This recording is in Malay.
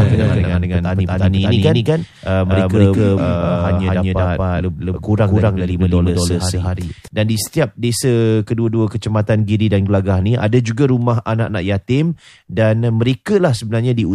yeah. berkenaan dengan petani-petani ini kan uh, mereka uh, hanya dapat le- kurang daripada 5 dolar sehari dan di setiap desa kedua-dua kecamatan Giri dan Gelagah ni ada juga rumah anak-anak yatim dan mereka lah sebenarnya